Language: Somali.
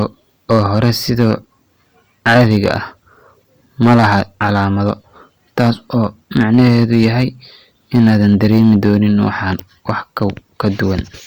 ee hore sida caadiga ah ma laha calaamado, taas oo macnaheedu yahay inaadan dareemi doonin wax ka duwan.